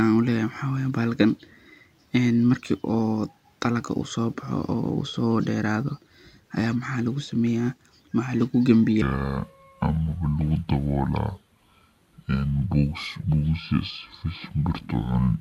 ad uleyahay waxa waye bahalka marki oo dalaga soboxo ama soderado aya waxa lugusameya waxa lugugambiya amaba lugudawola bogosyo sifa shimbirta ucunin,